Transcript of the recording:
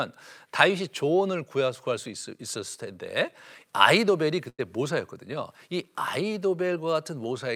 다윗이 조언을 구해서 구할 수 있, 었을 텐데 아이도벨이 그때 모사였거든요. 이 아이도벨과 같은 모사에게